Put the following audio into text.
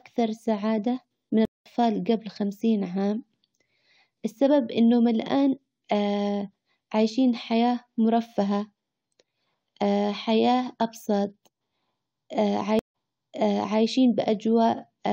اكثر سعادة من الاطفال قبل خمسين عام. السبب انهم الان عايشين حياة مرفهة. حياة ابسط عايشين باجواء